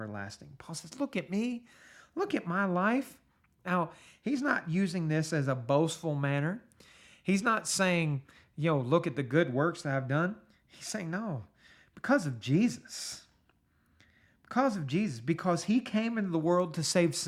everlasting. Paul says, Look at me, look at my life. Now, he's not using this as a boastful manner. He's not saying, Yo, look at the good works that I've done. He's saying, No, because of Jesus. Because of Jesus. Because he came into the world to save